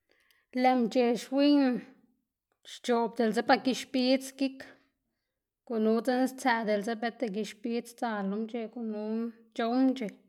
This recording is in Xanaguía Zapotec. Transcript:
lëꞌ mc̲h̲e xwiyná xc̲h̲oꞌb diꞌltse ba gix bidz gik gunu dzen stsëꞌ diꞌlte beta gix bidz sdzal lo mc̲h̲e gunu c̲h̲ow mc̲h̲ë.